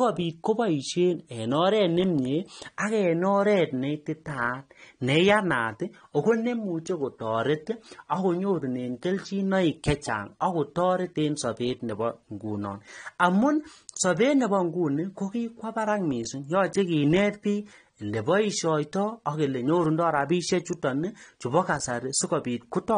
sikobit kobaishen en oret nemie ak en oret neititaiyat neiyanat ako neimuche kotaret akinyorunen kerchinoik chechang akotaret en Sabet Nebo inguni amun Sabet Nebo inguni Koba Barak mising koyache kenet bik olebaishoitoi ak olenyorundoo rabishek chuton chubo kasari sikobit